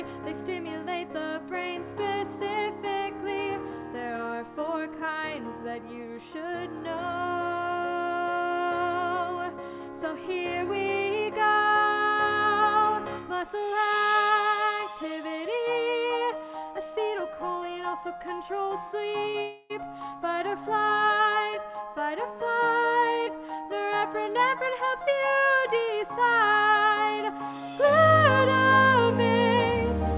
They stimulate the brain specifically. There are four kinds that you should know. So here we go. also control sleep. Fight or flight, fight or flight. Norepinephrine helps you decide. Gluten.